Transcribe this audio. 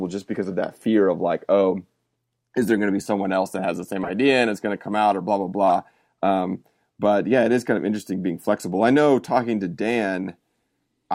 just because of that fear of like, oh, is there going to be someone else that has the same idea and it's going to come out or blah blah blah. Um, but yeah, it is kind of interesting being flexible. I know talking to Dan,